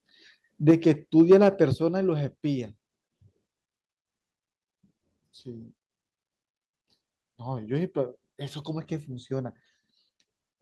de que estudia a la persona y los espía. Sí. No, yo pero eso cómo es que funciona.